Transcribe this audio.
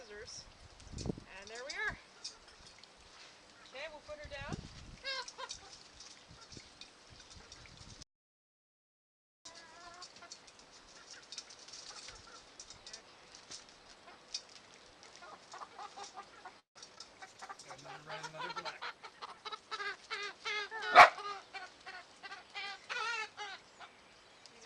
years.